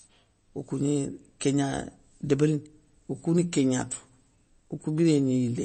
Okou gni kégna débérini, okou ni kén gna tou, okou biréyé ni yilé